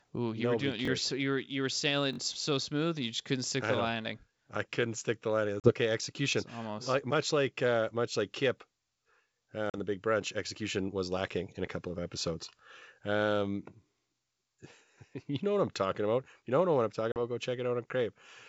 Ooh, you Nobody were doing you were, so, you were you were sailing so smooth you just couldn't stick the I landing. I couldn't stick the landing. That's okay. Execution, it's almost like, much like uh, much like Kip on uh, the Big Brunch. Execution was lacking in a couple of episodes. Um, you know what I'm talking about. If you don't know what I'm talking about, go check it out on Crave.